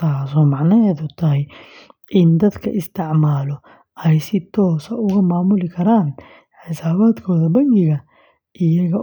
taas oo macnaheedu yahay in dadka isticmaala ay si toos ah uga maamuli karaan xisaabaadkooda bangiga iyaga